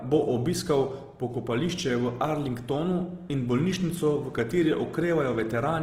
bo obiskal pokopališče v Arlingtonu in bolnišnico, v kateri okrevajo veterani,